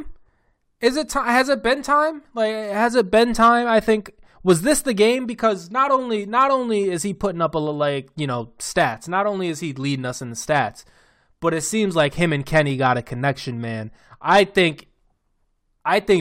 Is it time? Has it been time? Like, has it been time? I think was this the game? Because not only not only is he putting up a like you know stats, not only is he leading us in the stats, but it seems like him and Kenny got a connection, man. I think, I think